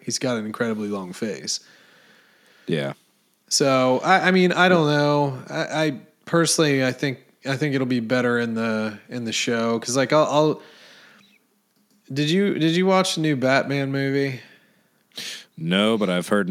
He's got an incredibly long face. Yeah. So I, I mean, I don't know. I, I, personally, I think I think it'll be better in the in the show because like I'll, I'll. Did you did you watch the new Batman movie? No, but I've heard